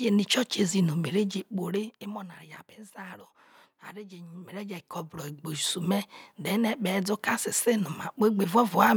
no be choche zeno mereje kporeh emona yabe zaro, mereje kobruho igbeyusu me, ekpa edoka sehseh ma kpe ria ovọ ha